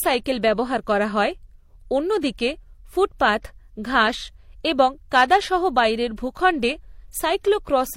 cycle ব্যবহার করা হয়, অন্যদিকে ফুটপাথ, ঘাস এবং কাদা সহ বাইরের ভূখণ্ডে সাইক্লো ক্রস